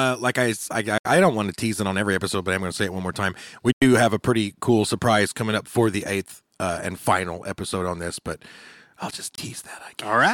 like I, I, I don't want to tease it on every episode, but I'm going to say it one more time. We do have a pretty cool surprise coming up for the eighth uh, and final episode on this, but I'll just tease that. I guess. All right.